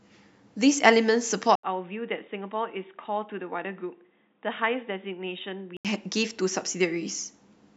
these elements support our view that Singapore is core to the wider group the highest designation we had give to subsidiaries